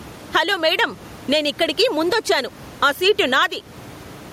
Hello madam, నేనిక్కడికి ముందొచ్చాను. ఆ సీటు నాది.